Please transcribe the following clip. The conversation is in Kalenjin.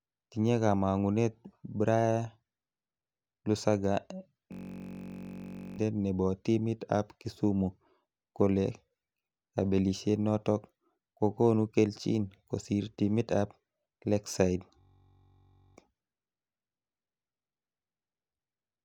tinye kama'ngunet Bria Lusaga Sirindet nebo timit ab Kisumu kole kabelishet notok kokonu kelchin kosir timit ab Lakeside